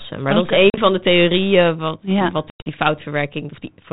Maar dat is een van de theorieën wat, wat dus die foutverwerking, of die, vooral